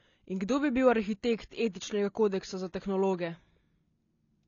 In kdo bi bil arhitekt etičnega kodeksa za tehnologe?